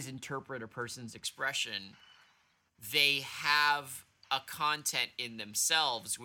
interpret a person's expression. They have a content in themselves,